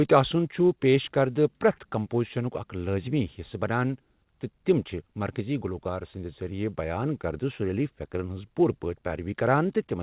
آسُن چھُ پیش کِردٕ پرٮ۪تھ کمپوزیشنُک اکھ لٲزمی حصہ‏ٕ بَنان تہٕ تِم چھِ مرکزی گلوکار سنٛدۍ ذریعہٕ بیان کردٕ سریلی فقرَن ہنٛز پوٗرٕ پٲٹھۍ پیروی کران تہٕ تِمَن